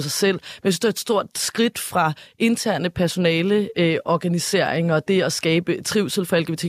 sig selv. Men jeg synes, det er et stort skridt fra interne personale øh, organiseringer, og det at skabe trivsel for LGBTQIA